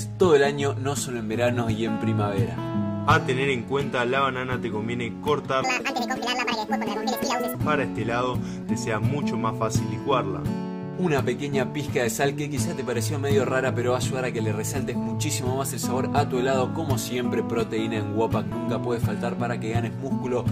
todo el año, no solo en verano y en primavera. A tener en cuenta, la banana te conviene cortarla antes de congelarla para que después cuando la congeles y la uses para este lado te sea mucho más fácil licuarla una pequeña pizca de sal que quizá te pareció medio rara, pero va a ayudar a que le resaltes muchísimo más el sabor a tu helado. Como siempre, proteína en Wopak, nunca puede faltar para que ganes músculo,